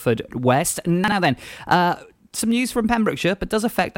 Haverfordwest. Now then, uh, some news from Pembrokeshire, but does affect the